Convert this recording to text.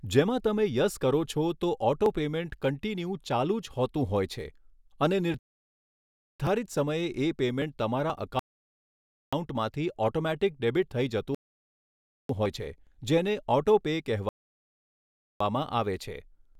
જેમાં તમે યસ કરો છો તો ઑટો પેમૅન્ટ કન્ટિન્યૂ ચાલુ જ હોતું હોય છે અને નિર્ધારિત સમયે એ પેમૅન્ટ તમારા ઍકાઉન્ટમાંથી ઑટોમેટિક ડૅબિટ થઈ જતું હોય છે જેને ઑટો પે કહેવામાં આવે છે